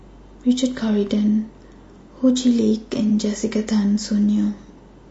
Richard Corridon Ho Chee Lick and Jessica Tan Soon Neo